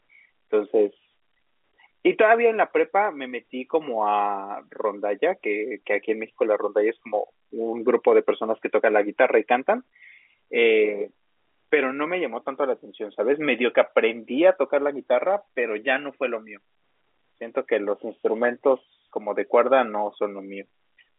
Entonces, Y todavía en la prepa me metí como a rondalla, que, que aquí en México la rondalla es como un grupo de personas que tocan la guitarra y cantan, eh, pero no me llamó tanto la atención, ¿sabes? Medio que aprendí a tocar la guitarra, pero ya no fue lo mío. Siento que los instrumentos como de cuerda no son lo mío.